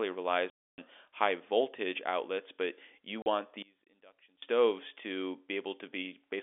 relies on high voltage outlets, but you want these induction stoves to be able to be